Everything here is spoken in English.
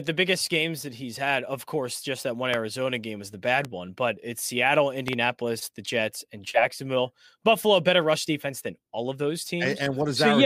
the biggest games that he's had, of course, just that one Arizona game was the bad one, but it's Seattle, Indianapolis, the Jets, and Jacksonville. Buffalo better rush defense than all of those teams. And, and what does so, Arizona